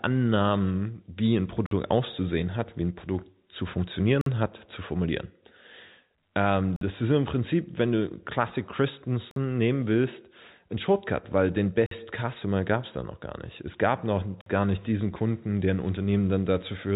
Annahmen, wie ein Produkt auszusehen hat, wie ein Produkt zu funktionieren hat, zu formulieren. Ähm, das ist im Prinzip, wenn du Classic Christensen nehmen willst, ein Shortcut, weil den Best Customer gab es da noch gar nicht. Es gab noch gar nicht diesen Kunden, der ein Unternehmen dann dazu führt,